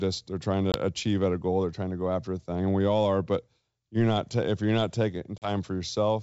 just they're trying to achieve at a goal they're trying to go after a thing and we all are but you're not t- if you're not taking time for yourself